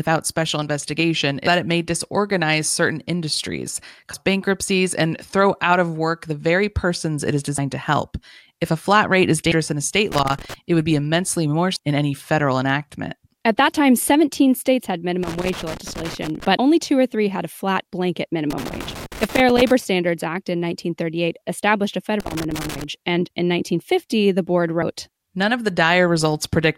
without special investigation is that it may disorganize certain industries, cause bankruptcies, and throw out of work the very persons it is designed to help. If a flat rate is dangerous in a state law, it would be immensely more in any federal enactment. At that time, 17 states had minimum wage legislation, but only two or three had a flat blanket minimum wage. The Fair Labor Standards Act in 1938 established a federal minimum wage, and in 1950, the board wrote None of the dire results predicted